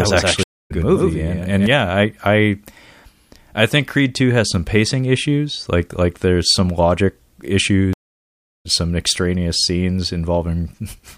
that was actually movie. And, and yeah, I, I, I think Creed 2 has some pacing issues, like like there's some logic issues some extraneous scenes involving